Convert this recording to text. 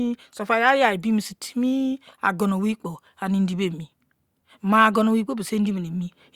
ya ayai ebiminime sei ma-agoni wei kpo ani indi me emi